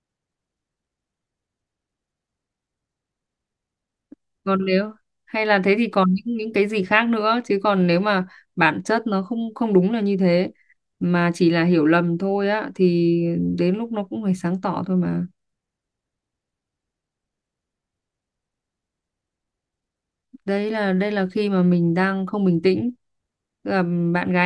còn nếu hay là thế thì còn những những cái gì khác nữa chứ còn nếu mà bản chất nó không không đúng là như thế mà chỉ là hiểu lầm thôi á thì đến lúc nó cũng phải sáng tỏ thôi mà đấy là đây là khi mà mình đang không bình tĩnh Tức là bạn gái